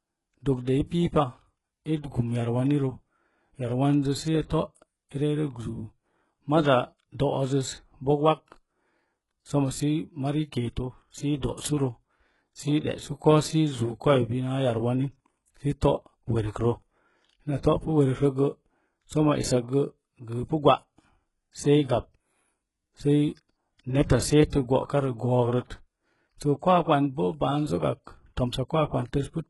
I gum yarwanirə sə i to mazza do'ozzəz bog wak sommo sə mari keetə sə ɗe'su koubirə sə i zuu yarwanirə gwa, esakgə gəəpu gwa’ sə galo sai netta seetə go'rə goorət to kouwa ɓant boo ban zokak tomsa kowa ɓantəu pu